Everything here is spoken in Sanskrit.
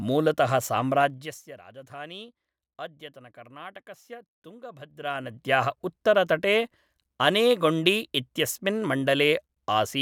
मूलतः साम्राज्यस्य राजधानी अद्यतनकर्णाटकस्य तुङ्गभद्रानद्याः उत्तरतटे अनेगोण्डी इत्यस्मिन् मण्डले आसीत्।